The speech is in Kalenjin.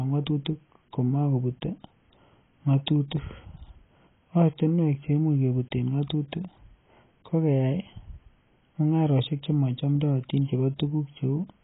ngatutik ko mo kobute ngatutik ortinwek Che Imuch kebuten ngatutik ko keyai mungarosiek Che machamdaatin chebo tuguk Cheu